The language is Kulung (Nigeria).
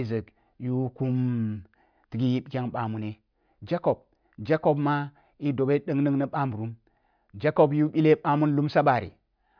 isaac yu kum biko ɓamune jacob – jacob ma i dobe deng ni ɓanburum jacob yu ɓile bamun um sa bari